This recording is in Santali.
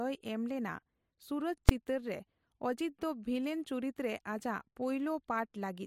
ᱮᱢᱞᱮᱱᱟ ᱥᱩᱨᱚᱡᱽ ᱪᱤᱛᱟᱹᱨ ᱨᱮ ᱚᱡᱤᱛ ᱫᱚ ᱵᱷᱤᱞᱮᱱ ᱪᱩᱨᱤᱛᱨᱮ ᱟᱡᱟᱜ ᱯᱳᱭᱞᱳ ᱯᱟᱴᱷ ᱞᱟᱹᱜᱤᱫᱛᱮ